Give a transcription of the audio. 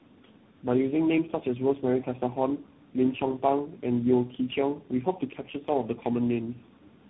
by using names such as Rosemary Tessensohn Lim Chong Pang and Yeo Chee Kiong we hope to capture some of the common names